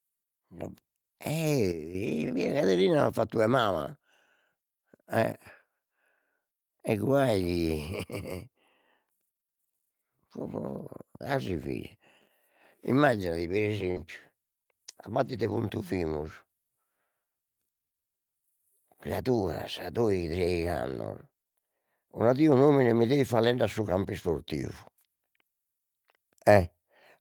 E e Caderina m'at fattu 'e mama, e e guai chi 'asi fit, immagginadi pre esempiu a a d'ite puntu fimus, criaduras doighi treigh'annos, una die un'omine m''ideit falende a su campu isportivu lu